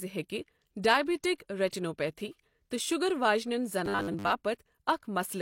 ہٮ۪کہِ diabetic retinopathy تہِ sugar واجنِٮ۪ن زنانن باپتھ اکھ مَسلہٕ